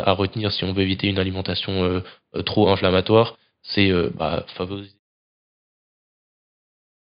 à retenir si on veut éviter une alimentation trop inflammatoire, c'est bah, favoriser les, oméga 3, donc les, les graisses